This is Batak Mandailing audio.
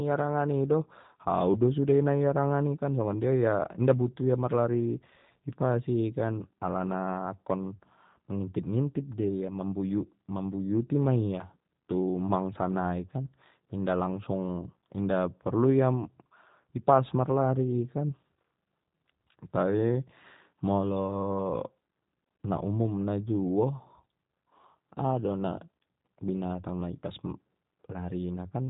i arangan i do hau do sudena di arangan i kan songon dia ia inda butuh ia marlari i pas i kan i alana kon mangintip intip dei ia mabuyu-mambuyuti ma ia tu mangsa nai kan inda langsung inda porlu ia ipas marlari kan, tai molo na umum na juo aha do na binatang na ipas lari na kan.